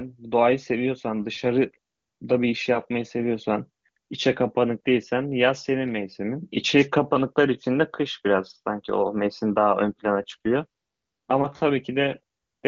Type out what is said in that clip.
doğayı seviyorsan, dışarıda bir iş yapmayı seviyorsan, içe kapanık değilsen yaz senin mevsimin. İçe kapanıklar için de kış biraz sanki o mevsim daha ön plana çıkıyor. Ama tabii ki de